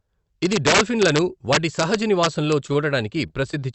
ఇది డాల్ఫిన్లను వాటి సహజ నివాసంలో చూడటానికి ప్రసిద్ధి